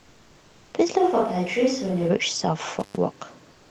please look for Patrice when you reach Suffolk Walk